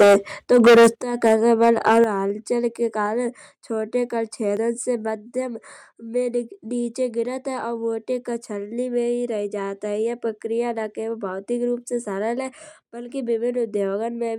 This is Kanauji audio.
है। तउ गुरुत्वाकर्षण बल और हलचल के कारण छोटे कण छेदन से मध्यम में नीचे गिरत है। और मोटे कण चलनी में ही रही जात है। ये प्रक्रिया ना केवल भौतिक रूप से सरल है। बल्कि विभिन्न उद्योगों में